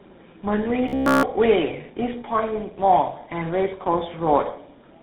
Marina Way Eastpoint Mall and Race Course Road